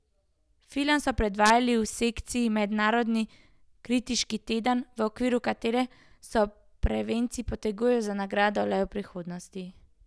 Film so predvajali v sekciji Mednarodni kritiški teden, v okviru katere se prvenci potegujejo za nagrado lev prihodnosti.